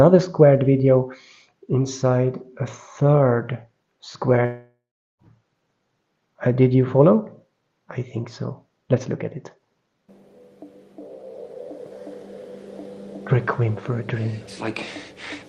another squared video inside a third squared uh, did you follow i think so let's look at it Requiem for a Dream. It's like